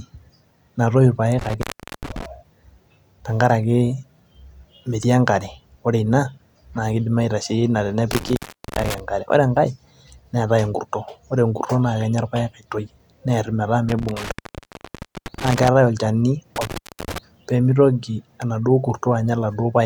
natoyu irpaek tenkaraki metii enkare, ore ina naa kidimi aitasheiki tenepiki enkare, ore enkae neetae enkurto, ore enkurto naa kenya rpaek aitoi, neer metaa keetae olchani pee mitoki enaduo kurto anya iladuoo